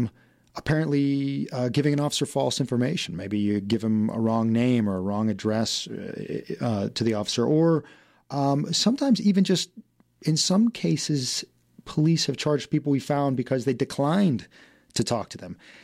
apparently uh, giving an officer false information. Maybe you give him a wrong name or a wrong address uh, uh to the officer, or um, sometimes even just in some cases, police have charged people we found because they declined to talk to them.